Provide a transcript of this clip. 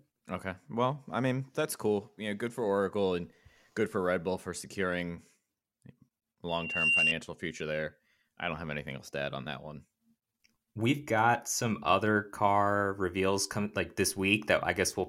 Okay. Well, I mean, that's cool. You know, good for Oracle and good for Red Bull for securing long-term financial future there. I don't have anything else to add on that one. We've got some other car reveals coming like this week that I guess we'll